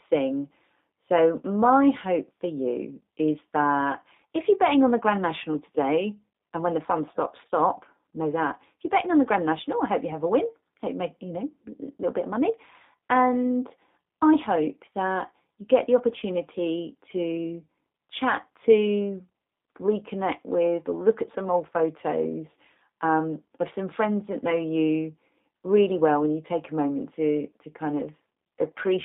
thing. So, my hope for you is that if you're betting on the Grand National today, and when the fun stops, stop, know that. If you're betting on the Grand National, I hope you have a win. hope you make, you know, a little bit of money. And I hope that you get the opportunity to chat to, reconnect with, or look at some old photos um, of some friends that know you really well when you take a moment to to kind of